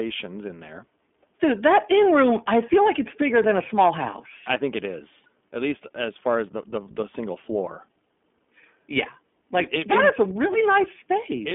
conversations in there dude, that inn room, I feel like it's bigger than a small house. I think it is, at least as far as the the, the single floor. Yeah, like it, that it, is a really nice space. It